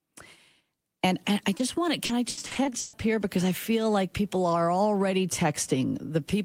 And, I just want to, can I just heads up here? Because I feel like people are already texting. The